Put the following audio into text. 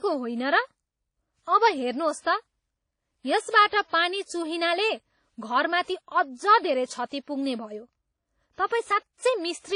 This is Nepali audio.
होइन र? अब हेर्नुहोस् त, यसबाट पानी चुहिनाले घरमाथि अझ धेरै क्षति पुग्ने भयो! तपाईँ साँच्चै मिस्त्री